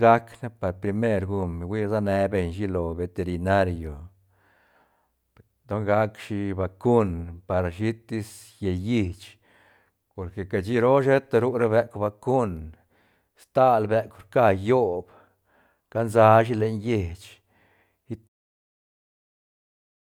gac ne par primer guñ beñ hui se ne beñ shi lo beterinario don gac shi vacun par shitis llal llich porque cashi roo sheta ru ra beuk vacun stal beuk rca yoob cansa shi len lleich ri rtiñ shi sa ra speuk shi na